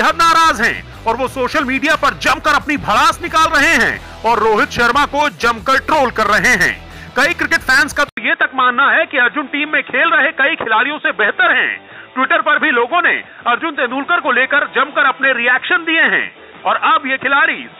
बेहद नाराज हैं और वो सोशल मीडिया पर जमकर अपनी भड़ास निकाल रहे हैं और रोहित शर्मा को जमकर ट्रोल कर रहे हैं कई क्रिकेट फैंस का तो ये तक मानना है कि अर्जुन टीम में खेल रहे कई खिलाड़ियों से बेहतर हैं ट्विटर पर भी लोगों ने अर्जुन तेंदुलकर को लेकर जमकर अपने रिएक्शन दिए हैं और अब ये खिलाड़ी